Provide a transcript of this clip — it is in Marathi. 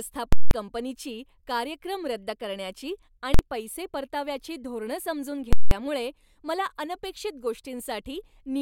व्यवस्थापन कंपनीची कार्यक्रम रद्द करण्याची आणि पैसे परताव्याची धोरणं समजून घेतल्यामुळे मला अनपेक्षित गोष्टींसाठी